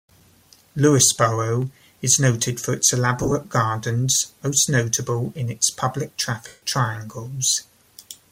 Lewisboro is noted for its elaborate gardens, most notable in its public traffic triangles.